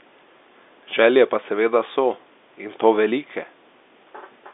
Želje pa seveda so, in to velike!